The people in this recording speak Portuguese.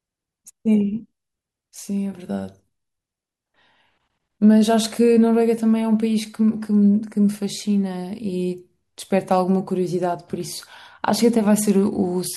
sim. Sim, é verdade. Mas acho que a Noruega também é um país que, me- que, me que me fascina e desperta alguma curiosidade, por isso acho que até vai ser o, o